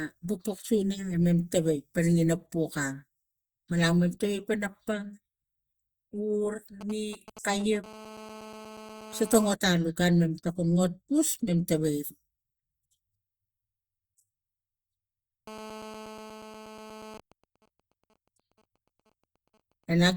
gu buk sunia mam tavai pana merg ina kuk a malang mam toi apan panga ur nik kaiak sotongot alu ngotpus mam taivai enap